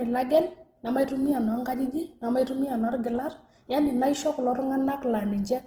lagel, nemaitumiya enoonkajijik, nemaitumiya enoorgilat, yaani naisho kulo tunganak laa ninche